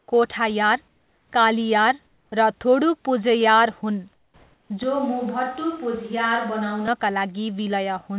कोठायार, कालियार र थोडुपुझयार हुन्, जो मुभट्टुपुझयार बनाउनका लागि विलय